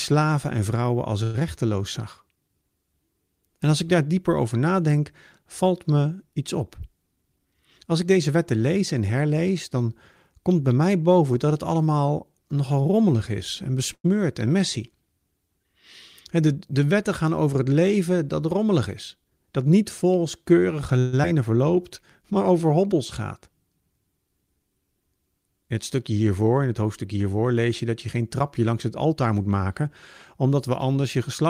slaven en vrouwen als rechteloos zag. En als ik daar dieper over nadenk, valt me iets op. Als ik deze wetten lees en herlees, dan komt bij mij boven dat het allemaal nogal rommelig is en besmeurd en messy. De, de wetten gaan over het leven dat rommelig is, dat niet volgens keurige lijnen verloopt, maar over hobbels gaat. In het stukje hiervoor, in het hoofdstuk hiervoor, lees je dat je geen trapje langs het altaar moet maken, omdat we anders je